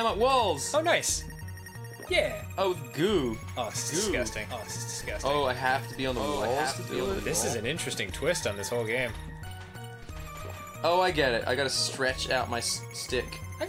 up walls. Oh, nice. Yeah. Oh, goo. Oh, it's disgusting. Oh, I have to be on the walls to do it. This is an interesting twist on this whole game. Oh, I get it. I gotta stretch out my stick. I